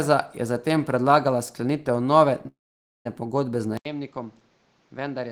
je zatem predlagala sklenitev nove pogodbe z najemnikom, vendar je